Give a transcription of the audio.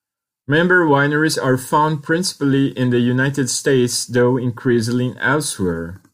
Member wineries are found principally in the United States, though increasingly elsewhere.